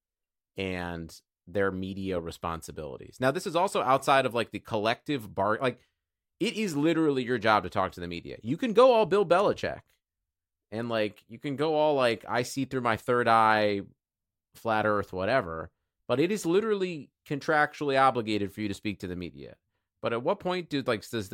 and their media responsibilities. Now, this is also outside of like the collective bar. Like, it is literally your job to talk to the media. You can go all Bill Belichick, and like you can go all like I see through my third eye, flat Earth, whatever. But it is literally contractually obligated for you to speak to the media. But at what point do like does the